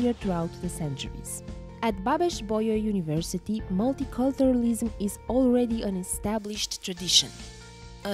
throughout the centuries. At Babes Bolyai University, multiculturalism is already an established tradition. A